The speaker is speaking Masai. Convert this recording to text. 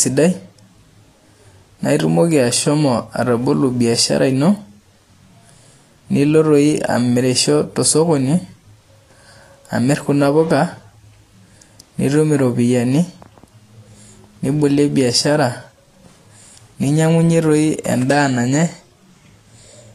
tesidai naa itumoki atabolo biashara ino nilo toi amirisho tosokoni amirr kuna puka nitum iropiyiani nibolie biashara ninyiang'unyie toi endaa nanyai